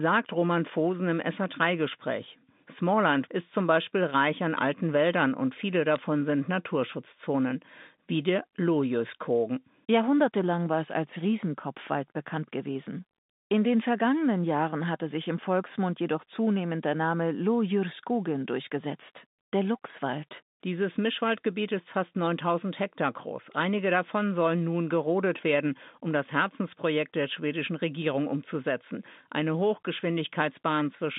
Sagt Roman Fosen im SA3-Gespräch. Smallland ist zum Beispiel reich an alten Wäldern und viele davon sind Naturschutzzonen, wie der Lojuskogen. Jahrhundertelang war es als Riesenkopfwald bekannt gewesen. In den vergangenen Jahren hatte sich im Volksmund jedoch zunehmend der Name Lojurskogen durchgesetzt, der Luchswald. Dieses Mischwaldgebiet ist fast 9000 Hektar groß. Einige davon sollen nun gerodet werden, um das Herzensprojekt der schwedischen Regierung umzusetzen. Eine Hochgeschwindigkeitsbahn zwischen